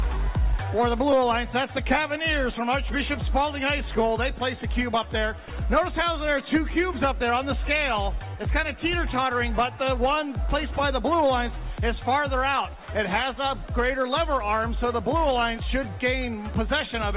For the Blue Alliance, that's the Cavaliers from Archbishop Spalding High School. They place a cube up there. Notice how there are two cubes up there on the scale. It's kind of teeter tottering, but the one placed by the Blue Alliance is farther out. It has a greater lever arm, so the Blue Alliance should gain possession of